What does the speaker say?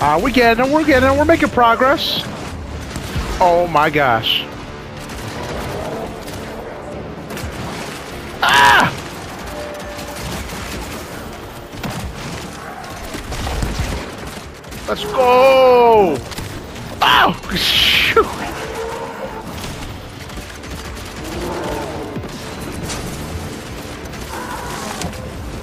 We're getting it. We're getting it. We're making progress. Oh my gosh. Ah! Let's go! Oh!